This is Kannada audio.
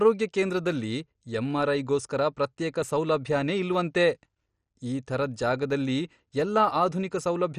ಆರೋಗ್ಯ ಕೇಂದ್ರದಲ್ಲಿ ಎಂ.ಆರ್.ಐ.ಗೋಸ್ಕರ ಪ್ರತ್ಯೇಕ ಸೌಲಭ್ಯನೇ ಇಲ್ವಂತೆ! ಈ ಥರದ್ ಜಾಗದಲ್ಲಿ ಎಲ್ಲಾ ಆಧುನಿಕ ಸೌಲಭ್ಯಗಳೂ